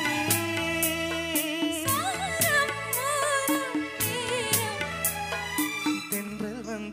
தென்றல் வந்து